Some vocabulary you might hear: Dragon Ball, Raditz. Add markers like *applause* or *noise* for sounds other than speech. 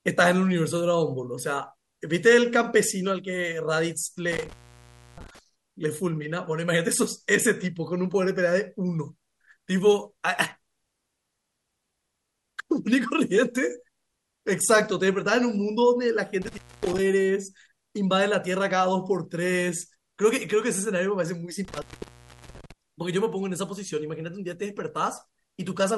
estás en el universo de Dragon Ball. O sea, ¿viste el campesino al que Raditz le le fulmina? Bueno, imagínate sos ese tipo con un poder de pelea de uno. Tipo, *laughs* único corriente Exacto, te despertás en un mundo donde la gente poderes, invade la Tierra cada dos por tres. Creo que, creo que ese escenario me parece muy porque yo me pongo en esa posición. Imagínate un día te despertás y tu casa es